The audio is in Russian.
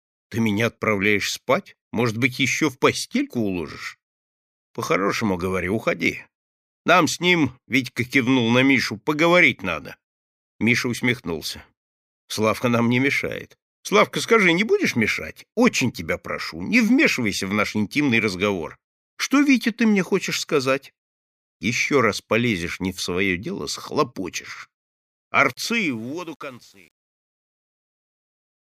Ты меня отправляешь спать? Может быть, еще в постельку уложишь? По-хорошему говори, уходи. Нам с ним, Витька кивнул на Мишу, поговорить надо. Миша усмехнулся. Славка нам не мешает. Славка, скажи, не будешь мешать? Очень тебя прошу, не вмешивайся в наш интимный разговор. Что, Витя, ты мне хочешь сказать? Еще раз полезешь не в свое дело, схлопочешь. Арцы в воду концы. И этот